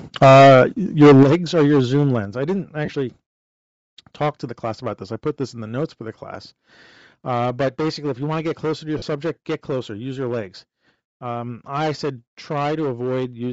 uh, your legs are your zoom lens. I didn't actually talk to the class about this. I put this in the notes for the class. Uh, but basically, if you want to get closer to your subject, get closer. Use your legs. Um, I said try to avoid using